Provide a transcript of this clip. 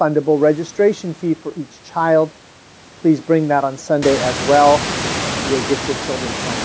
refundable registration fee for each child. Please bring that on Sunday as well, and we'll get your children signed